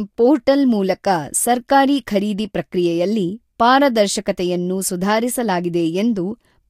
portal ಮೂಲಕ ಸರ್ಕಾರಿ ಖರೀದಿ ಪ್ರಕ್ರಿಯೆಯಲ್ಲಿ ಪಾರದರ್ಶಕತೆಯನ್ನು ಸುಧಾರಿಸಲಾಗಿದೆ ಎಂದು